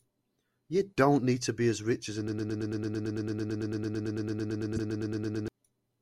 You don't need to be as rich as